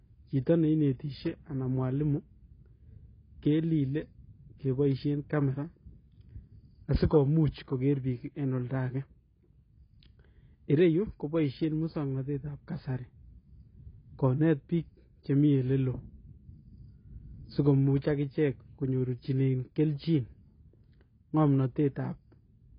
chito neinetishe anan mwalimu kelile keboisie camera asigomuch koger biik eng' olda age. Ireyu koboisie musong'nateteab kasari konet biik chemi elelo sigomuch agichek konyorchinen kelchin ng'omnotetab